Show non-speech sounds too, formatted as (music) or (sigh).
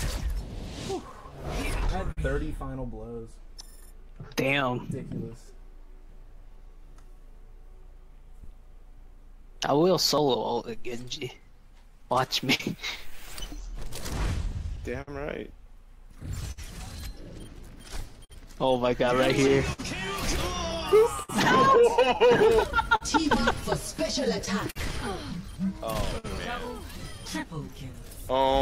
I had 30 final blows. Damn. Ridiculous. I will solo all the Genji. Watch me. Damn right. Oh my god, right here. (laughs) Team up for special attack. Oh man. Triple kill. Oh